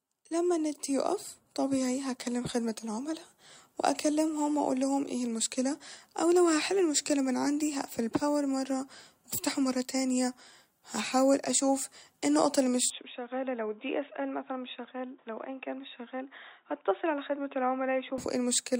لما النت يقف طبيعي هكلم خدمة العملا ، واكلمهم و اقولهم ايه المشكلة او لو هحل المشكلة من عندي هقفل الباور مرة وأفتحه مرة تانية هحاول اشوف ايه النقط اللي مش شغالة لو الدي اس ال مثلا مش شغال لو ايا كان مش شغال هتصل على خدمة العملا يشوفو ايه المشكلة